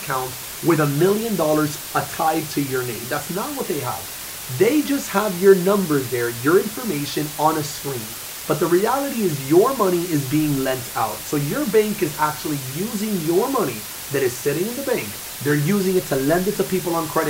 account with a million dollars tied to your name. That's not what they have. They just have your numbers there, your information on a screen. But the reality is your money is being lent out. So your bank is actually using your money that is sitting in the bank. They're using it to lend it to people on credit